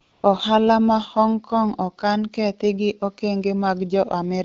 ohala ma Hong Kong okan kethi gi okenge mag Jo